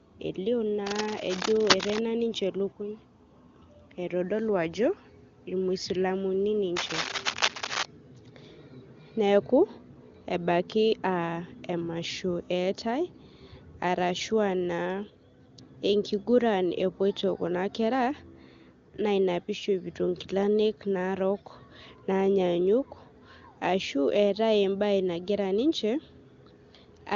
elio ajo eteena ninche lukuny eitodol ajo imuisilamuni ninche ,neeku ebaiki aa emasho eetae arashu enkiguran epoitoi Kuna kera ina pee eishopito nkilani naarok naanyanyuk ashu eetae embae nagira ninche